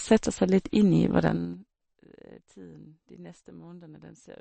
sette seg litt inn i hvordan tiden de neste månedene den ser